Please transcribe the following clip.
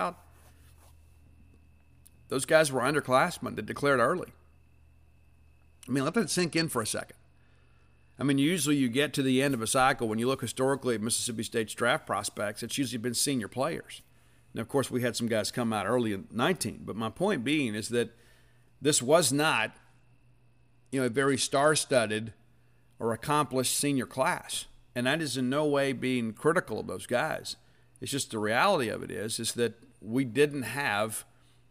about, those guys were underclassmen that declared early. I mean, let that sink in for a second. I mean, usually you get to the end of a cycle when you look historically at Mississippi State's draft prospects, it's usually been senior players. Now, of course, we had some guys come out early in 19, but my point being is that this was not you know, a very star-studded or accomplished senior class. And that is in no way being critical of those guys. It's just the reality of it is is that we didn't have